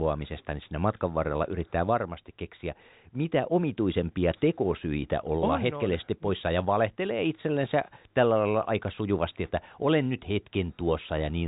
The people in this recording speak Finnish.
siivoamisesta, niin siinä matkan varrella yrittää varmasti keksiä, mitä omituisempia tekosyitä olla on, hetkellisesti on. poissa ja valehtelee itsellensä tällä lailla aika sujuvasti, että olen nyt hetken tuossa ja niin